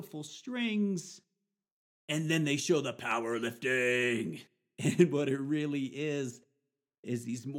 strings. And then they show the powerlifting. And what it really is, is these